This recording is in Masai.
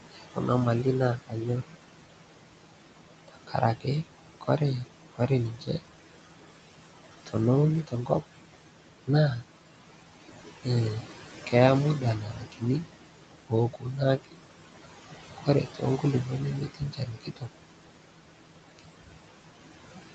ekunaa malii naa kanyor tankarakee kore ninchee tonounii te nkop naa keyaa mudaa naraa kinii pooku kore tonkulipoo nemetii nchan kitok